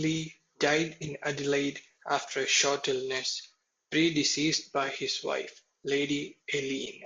McLeay died in Adelaide after a short illness, predeceased by his wife, Lady Eileen.